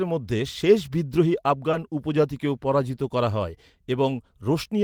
মধ্যে শেষ বিদ্রোহী আফগান উপজাতিকেও পরাজিত করা হয় এবং রোশানিয়া